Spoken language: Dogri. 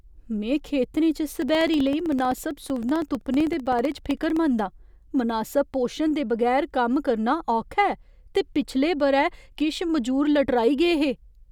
में खेतरें च सब्हैरी लेई मनासब सुविधां तुप्पने दे बारे च फिकरमंद आं। मनासब पोशन दे बगैर कम्म करना औखा ऐ, ते पिछले ब'रै किश मजूर लटराई गे हे।